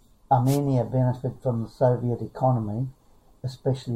Armenia benefited from the Soviet economy, especially